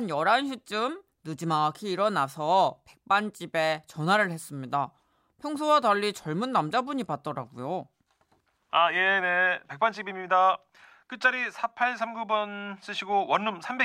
11시쯤 늦지막히 일어나서 백반집에 전화를 했습니다. 평소와 달리 젊은 남자분이 받더라고요. 아, 예, 네. 백반집입니다. 끝자리 4839번 쓰시고 원룸